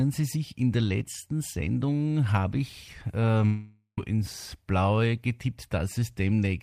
Sie sich, in der letzten Sendung habe ich äh, ins Blaue getippt, dass es demnächst